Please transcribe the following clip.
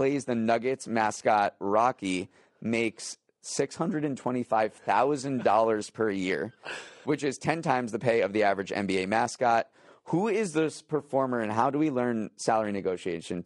plays the Nuggets mascot Rocky makes $625,000 per year, which is 10 times the pay of the average NBA mascot who is this performer and how do we learn salary negotiation